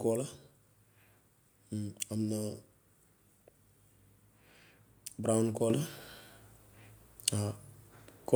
koola, am na brown koola.